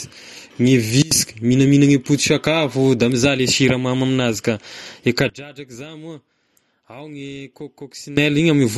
gne visika mihinamihina e poti-sakafo da mizaly a siramamy aminazy ka, e kadradraka zagny moa, ao gne co-coccinelle igny ame